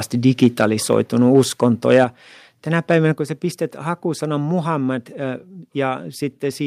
digitalisoitunut uskonto ja Tänä päivänä, kun sä pistät hakusanan Muhammad ja sitten